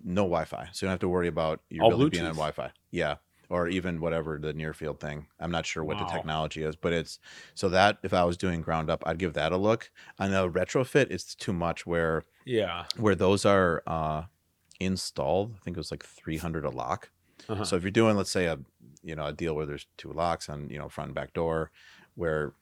no Wi-Fi, so you don't have to worry about your oh, All Bluetooth. being on Wi-Fi. Yeah, or even whatever the near field thing. I'm not sure what wow. the technology is, but it's so that if I was doing ground up, I'd give that a look. On a retrofit, it's too much where yeah where those are uh, installed. I think it was like 300 a lock. Uh-huh. So if you're doing, let's say a you know a deal where there's two locks on you know front and back door, where